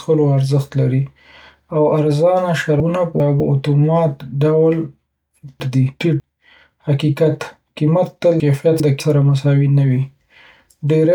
څښلو ارزښت لري او ارزانه شرابونه په اتوماتيک ډول ټیټ دي. حقیقت: قیمت تل د کیفیت سره مساوي نه وي. ډیری